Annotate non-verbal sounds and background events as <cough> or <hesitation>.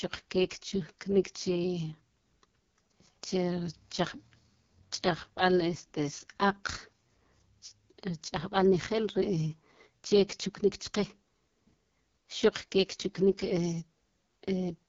xuq ke qchuknik <unintelligible> chajb'al este s-aaq ch'ajb'al nejeel ri che kchuknik chqe xuq ke kchuknik <hesitation>